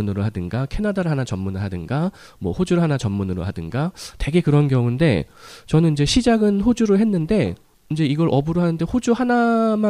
하든가 캐나다를 하나 전문으로 하든가 뭐 호주를 하나 전문으로 하든가 대개 그런 경우인데 저는 이제 시작은 호주를 했는데 이제 이걸 업으로 하는데 호주 하나만